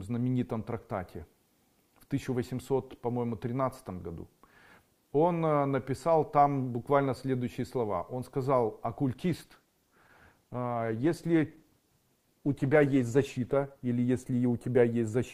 знаменитом трактате – 1800, по-моему, 13 году. Он э, написал там буквально следующие слова. Он сказал, оккультист, э, если у тебя есть защита, или если у тебя есть защита,